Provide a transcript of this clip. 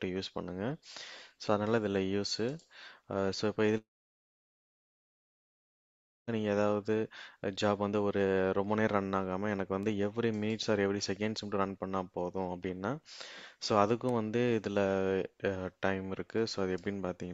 use பண்ணுங்கள் so அதனால் இதில் யூஸு ஸோ இப்போ இதிலே நீங்கள் ஏதாவது ஜாப் வந்து ஒரு ரொம்ப நேரம் ரன் ஆகாமல் எனக்கு வந்து every minutes or every seconds மட்டும் ரன் பண்ணால் போதும் அப்படின்னா ஸோ அதுக்கும் வந்து இதில் டைம் இருக்குது ஸோ அது எப்படின்னு பார்த்தீங்கன்னா